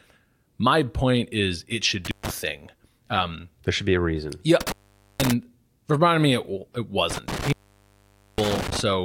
My point is, it should thing. Um, there should be a reason. Yep. And for Brian and me, it, it wasn't. So